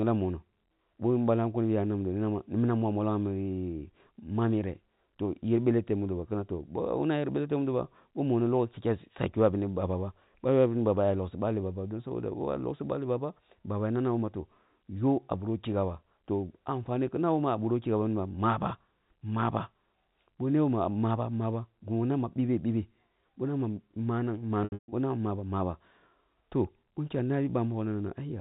ngyimla mono, bon ballam kun ni m ya nomidomi nama nama ni minam mira mollong ah mureh mami reh? To eh yer belleh tep mudo ba nana tunda ah yer belleh teb mudoba bi mono logho da saki ywa bene baba ba, ywa bene baba na yiwa loksi baleh baba don ba loksoh baleh baba, baba ya nana bo ma toh, yoh ah bīraba woh kisha ba to, anfane ki nabo ma ah biraba woh kighaba maba maba, bi nebo ma maba maba gimi na ma bibe bibe bi nemi ma bibe bibe maba maba bin kya nabi ba mogho nana aiya